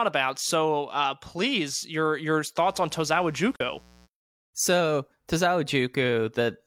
about. So, uh, please, your your thoughts on Tozawa Juku. So Tozawa Juku, the,